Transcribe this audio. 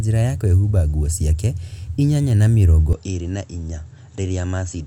njĩra ya kwĩhumba nguo ciake - inyanya na mĩrongo ĩĩrĩ na inya. Rĩrĩa maacindanaga.